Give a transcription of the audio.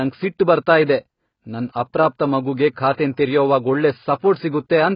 ನಂಗ್ ಸಿಟ್ ಬರ್ತಾ ಇದೆ. ನನ್ ಅಪ್ರಾಪ್ತ ಮಗುಗೆ ಖಾತೆನ್ ತೆರ್ಯೊವಾಗ್ ಒಳ್ಳೆ ಸಪೋರ್ಟ್ ಸಿಗುತ್ತೆ